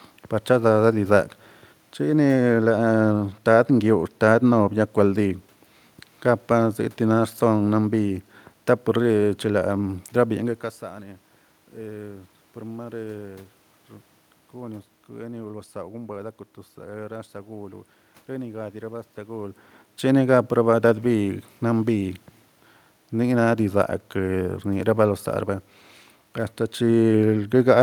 Archazadiza chiner xtadngyu xtadno kwaldyi, ka pan zitnax gonnambi taparnich ganiene kasaa por mare gono lewsaliu lakotosera laa gonoro yeniga guedibas chenigopro dadbir bid nigna di zag rnira balosal hasta chi rguegachi